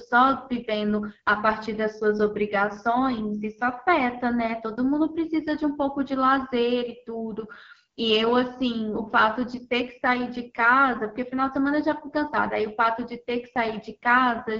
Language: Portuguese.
só vivendo a partir das suas obrigações, isso afeta, né? Todo mundo precisa de um pouco de lazer e tudo. E eu, assim, o fato de ter que sair de casa, porque final de semana eu já fico cansada, aí o fato de ter que sair de casa